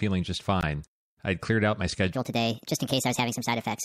feeling just fine. I'd cleared out my schedule today just in case I was having some side effects,